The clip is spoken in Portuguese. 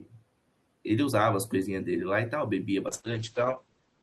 ele usava as coisinhas dele lá e tal, bebia bastante e tal.